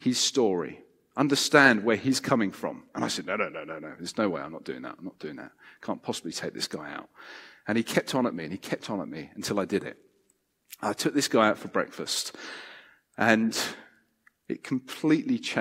his story, understand where he's coming from. And I said, No, no, no, no, no. There's no way I'm not doing that. I'm not doing that. Can't possibly take this guy out. And he kept on at me and he kept on at me until I did it. I took this guy out for breakfast and it completely